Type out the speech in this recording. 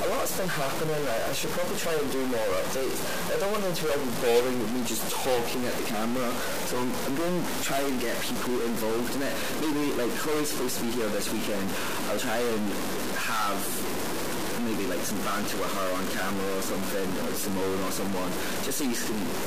a lot's been happening. I, I should probably try and do more updates. I don't want them to be all be boring with me just talking at the camera. So I'm, I'm going to try and get people involved in it. Maybe, like, Chloe's supposed to be here this weekend. I'll try and have maybe, like, some banter with her on camera or something, or Simone or someone, just so you can